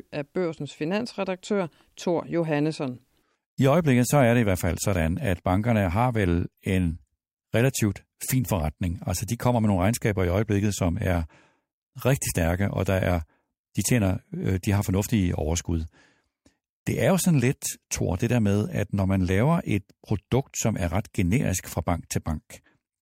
af børsens finansredaktør Tor Johannesson. I øjeblikket så er det i hvert fald sådan, at bankerne har vel en relativt fin forretning. Altså de kommer med nogle regnskaber i øjeblikket, som er rigtig stærke, og der er, de, tjener, øh, de har fornuftige overskud. Det er jo sådan lidt, Thor, det der med, at når man laver et produkt, som er ret generisk fra bank til bank,